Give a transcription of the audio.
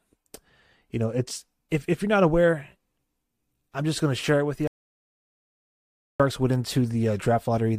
you know it's if, if you're not aware i'm just going to share it with y'all sharks went into the uh, draft lottery